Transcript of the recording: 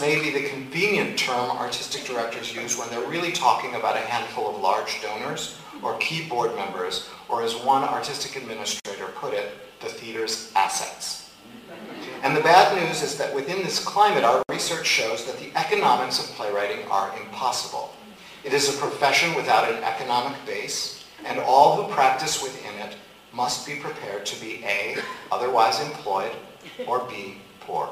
may be the convenient term artistic directors use when they're really talking about a handful of large donors or key board members, or as one artistic administrator put it, the theater's assets. And the bad news is that within this climate, our research shows that the economics of playwriting are impossible. It is a profession without an economic base, and all who practice within it must be prepared to be A, otherwise employed, or B, poor.